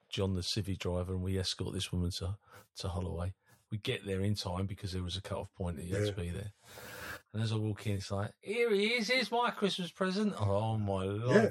John, the civvy driver, and we escort this woman to to Holloway. We get there in time because there was a cut off point that you had to be there. And as I walk in, it's like, here he is, here's my Christmas present. Oh my life.